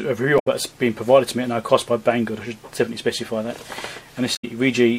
a review but it's been provided to me at no cost by Banggood. I should definitely specify that. And this VG